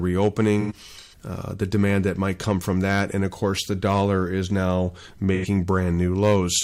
reopening. Uh, the demand that might come from that. And of course, the dollar is now making brand new lows. So